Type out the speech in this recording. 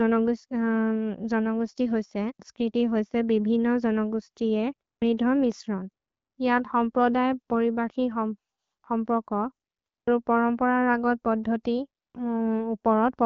जनगुस्ति होइसे स्क्रिति होइसे बिभिन जनगुस्तिये मेध मिस्रन्। यद् हम्प्रोदए परिबकि हम्प्रोक। करु परम्पर रगद् पद्धति उपरद्